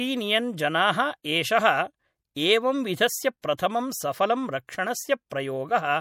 जनाः एषः एवं विधस्य प्रथमं सफलं रक्षणस्य प्रयोगः